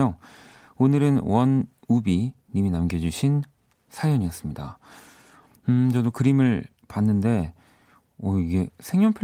오늘은 원우비 님이 남겨주신 사연이었습니다. 음, 저도 그림을 봤는데, 오, 어, 이게 색연필로